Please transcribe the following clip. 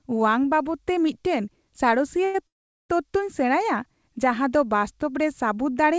ᱚᱣᱟᱝ ᱵᱟᱵᱚᱫᱛᱮ ᱢᱤᱫᱴᱟᱝ ᱥᱟᱬᱮᱥᱤᱭᱟᱹ ᱛᱚᱛᱛᱚᱧ ᱥᱮᱬᱟᱭᱟ ᱡᱟᱦᱟᱸᱫᱚ ᱵᱟᱥᱛᱚᱵ ᱨᱮ ᱥᱟᱹᱵᱩᱫ ᱫᱟᱲᱮᱭᱟᱜᱼᱟ